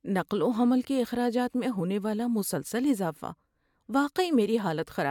نقل و حمل کے اخراجات میں ہونے والا مسلسل اضافہ واقعی میری حالت خراب